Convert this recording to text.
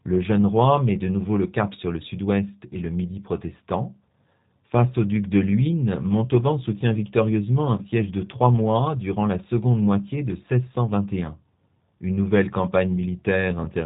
Le jeune roi met de nouveau le cap sur le sud-ouest et le midi protestant. Face au duc de Luynes, Montauban soutient victorieusement un siège de trois mois durant la seconde moitié de 1621. Une nouvelle campagne militaire intervient